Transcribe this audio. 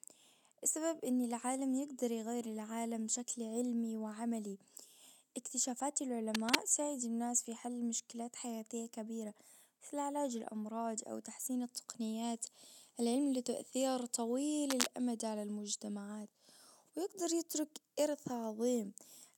السبب ان العالم يجدر يغير العالم بشكل علمي وعملي اكتشافات العلماء تساعد الناس في حل مشكلات حياتية كبيرة لعلاج الامراض او تحسين التقنيات العلم له تأثير طويل الامد على المجتمعات ويجدر يترك إرث عظيم